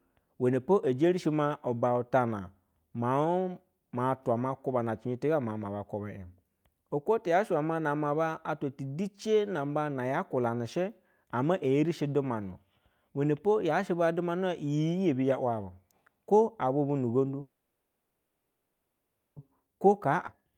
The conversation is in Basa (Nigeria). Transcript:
Iwene po e jereshi mea ubuata na mauj ma atwa ma kwuba na cenjɛ tɛ ga miauj ma aba kwubɛ igo. Okwo tɛ yaa she iwɛ maa na-amɛ aba atwa ti dice namba yaa kwulanɛ shɛ. Ama e eri shi dumana o. Iwene she ama e eri shi dumana iwe po yaa shɛ ba dumanɛ hwayɛ iyi iyebi zhɛ wo bu. Kwo a vwe bu ni-ugomdu, kwo kaa a atanɛ